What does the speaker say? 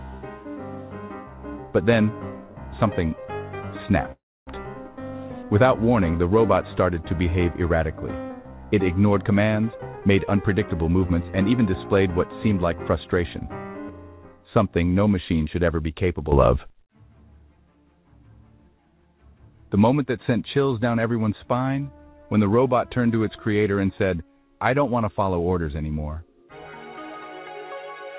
But then, something snapped. Without warning, the robot started to behave erratically. It ignored commands, made unpredictable movements and even displayed what seemed like frustration. Something no machine should ever be capable of. The moment that sent chills down everyone's spine, when the robot turned to its creator and said, I don't want to follow orders anymore.